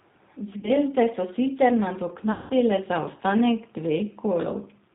Zvezde so sicer nadoknadile zaostanek dveh golov.